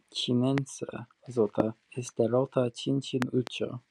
"chinense"-Sorte ist der rote "chinchin-ucho".